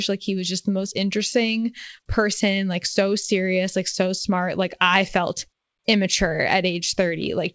Like, he was just the most interesting person, like, so serious, like, so smart. Like, I felt immature at age 30, like,